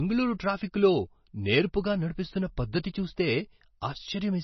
బెంగుళూరు ట్రాఫిక్కులో నేర్పుగా నడిపిస్తున్న పద్ధతి చూస్తే ఆశ్చర్యమేసింది.